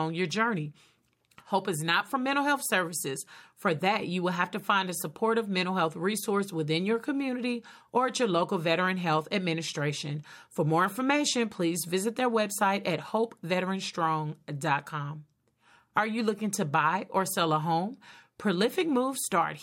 your journey. Hope is not from mental health services. For that, you will have to find a supportive mental health resource within your community or at your local Veteran Health Administration. For more information, please visit their website at hopeveteranstrong.com. Are you looking to buy or sell a home? Prolific moves start